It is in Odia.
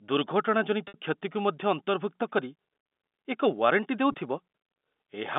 ଦୁର୍ଘଟଣାଜନିତ କ୍ଷତିକୁ ମଧ୍ୟ ଅନ୍ତର୍ଭୁକ୍ତ କରି ଏକ ୱାରେଣ୍ଟି ଦେଉଥିବ, ଏହା